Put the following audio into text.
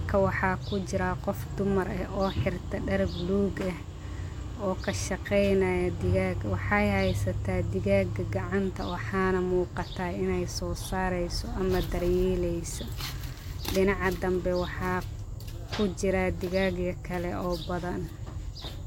waxaa ku jira qof dumar ee oo xirta dhar blue gah oo ka shaqaynaya digaga. Waxay haysta digaga gacanta waxaana muuqata in ay soo saarayso ama daryeelayso. dinacadambay waxaa ku jira digagii kale oo badan.